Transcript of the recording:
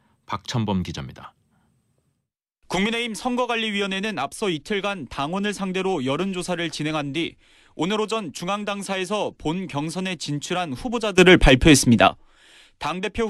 박찬범 기자입니다. 국민의힘 선거관리위원회는 앞서 이틀간 당원을 상대로 여론조사를 진행한 뒤 오늘 오전 중앙당사에서 본 경선에 진출한 후보자들을 발표했습니다. 당대표